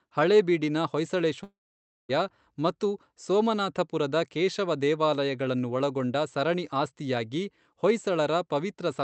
ಹಳೇಬೀಡಿನ ಹೊಯ್ಸಳೇಶ್ವರ ಮತ್ತು ಸೋಮನಾಥಪುರದ ಕೇಶವ ದೇವಾಲಯಗಳನ್ನು ಒಳಗೊಂಡ ಸರಣಿ ಆಸ್ತಿಯಾಗಿ ಹೊಯ್ಸಳರ ಪವಿತ್ರ